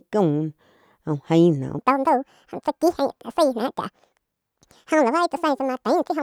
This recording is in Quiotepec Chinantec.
caum noh úh jain noh úh tó noh tsá chí jaín tsáh chí náh cháh jo la bá ih tsá sein san martin noh tsi jaum